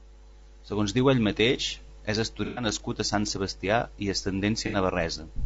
Segons diu ell mateix, és asturià nascut a Sant Sebastià i ascendència navarresa.